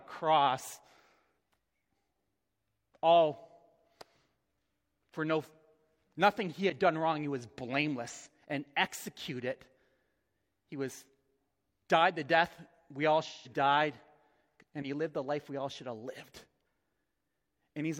cross, all for no, nothing he had done wrong. He was blameless and executed. He was died the death we all should died, and he lived the life we all should have lived and he's